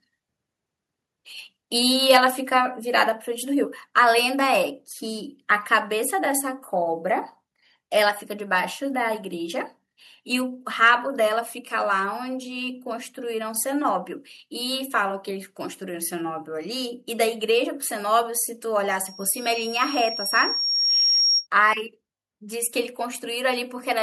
E ela fica virada pra frente do rio. A lenda é que a cabeça dessa cobra, ela fica debaixo da igreja. E o rabo dela fica lá onde construíram o cenóbio. E falam que eles construíram o cenóbio ali. E da igreja pro cenóbio, se tu olhasse por cima, é linha reta, sabe? Aí diz que eles construíram ali porque era